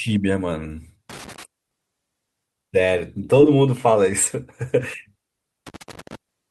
Tibia, mano. Sério, todo mundo fala isso. O